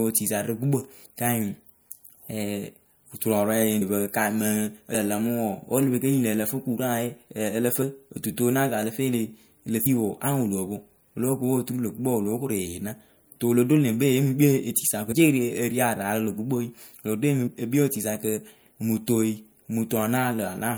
yotuisa rɨ gukpǝ kanyɩŋ oturɔɔrɔɛ yɨŋ yɨ pǝ kanyɩŋ mɨŋ lǝǝmɨwʊ wɔɔ wǝ elepeyi ŋlǝ ǝ lǝ fɨ kuraŋye ɛɛ ǝlǝ fɨ otutonasa ǝlǝ fɨ ele elefiyɨ wɔɔ anyɩŋ wɨ loo poŋ wɨ lóo kuŋ opoturu lö gukpǝ wɨ lo kore yeena. to wɨlo ɖo leŋkpe yemɨ kpii etisa wɨkece wɨri eri ara rɨ lo gukpǝ we wɨlo ɖo emɨ ekpii etisa kɨ omu toyi omuto anaa lǝ anaa